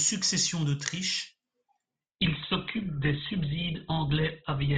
Succession d'Autriche, il s'occupe de subsides anglais à